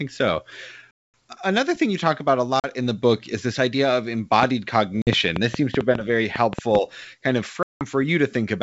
think so another thing you talk about a lot in the book is this idea of embodied cognition. This seems to have been a very helpful kind of frame for you to think